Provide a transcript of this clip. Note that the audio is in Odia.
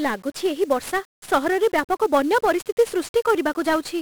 ଲାଗୁଛି, ଏହି ବର୍ଷା ସହରରେ ବ୍ୟାପକ ବନ୍ୟା ପରିସ୍ଥିତି ସୃଷ୍ଟି କରିବାକୁ ଯାଉଛି।